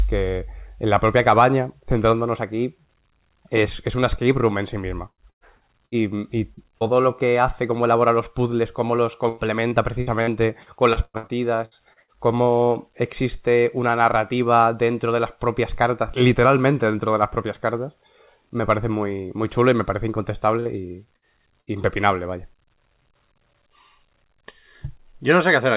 que en la propia cabaña, centrándonos aquí, es, una escape room en sí misma. Mm, y, todo lo que hace, cómo elabora los puzzles, cómo los complementa precisamente con las partidas, cómo existe una narrativa dentro de las propias cartas, literalmente dentro de las propias cartas, me parece muy, muy chulo y me parece incontestable y, y impepinable, vaya. Yo no sé qué hacer